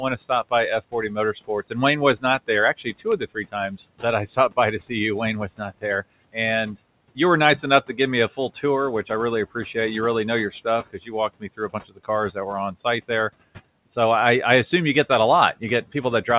want to stop by F40 Motorsports, and Wayne was not there. Actually, two of the three times that I stopped by to see you, Wayne was not there, and you were nice enough to give me a full tour, which I really appreciate. You really know your stuff because you walked me through a bunch of the cars that were on site there. So I, I assume you get that a lot. You get people that drop